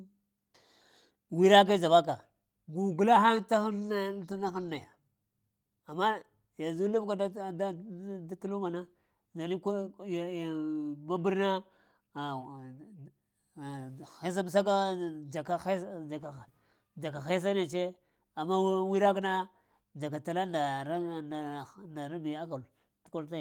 wirake dzawka gugləhaŋ təghaŋ amma yanzu labka daŋ't lummana naye kol babar na, hesamsaka aŋ dzakahesa dzaka he hesa netse amma wirak na dzaka tala nda rabi agol təkor taya,